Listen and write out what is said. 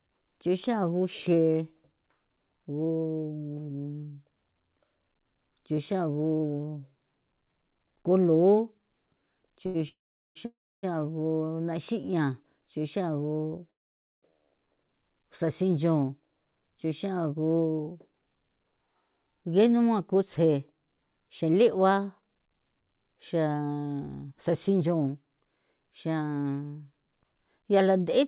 Nche xaguxe gu chexagu kulu'u chexagu naxi'ian nchexagu sasincho nchexagu nge nua ko tse xelegua, xan sasincho, xan giala nth'e